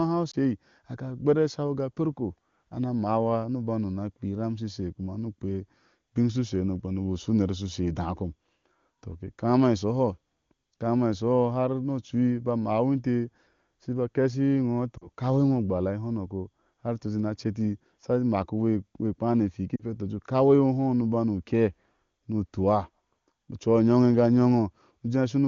ahaŋa shei a ka gber a shau, go perko, ana amaawa ni uban una kpea iram shishe kuma ni u kpea u bin shu she kuma ni kpea ni u ba she uner shu she idá kom. tɔ ke kama ishɔhɔ, ke kama ishɔhɔ har ni ocui a ba maawi inte, shi ba keshi iŋo a hɛti kau iŋo agba lai honouko no. ai ocui nte na ceti asha mak we kpanu e ihwii ke peu, na hɛti tɔ jeu u jé kau e iŋohɔ niubsan u ke, ni utuwa, ocui a yoŋi a ga yoŋo u jé u. shinu